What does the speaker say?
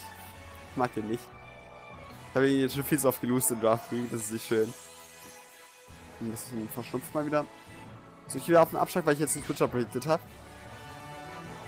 Ich mag den nicht. Ich habe ihn jetzt schon viel zu oft gelost im Draft League, das ist nicht schön. Ein bisschen verschnupft mal wieder. So, ich gehe wieder auf den Abschlag, weil ich jetzt nicht Witcher predicted habe.